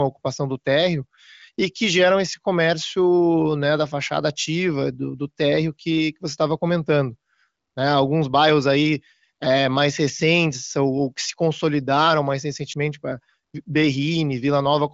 a ocupação do térreo e que geram esse comércio né, da fachada ativa, do, do térreo que, que você estava comentando. Né, alguns bairros aí é, mais recentes ou, ou, que se consolidaram mais recentemente, para tipo, é, Berrine, Vila Nova